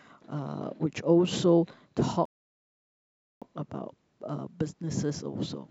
uh which also talk about uh businesses also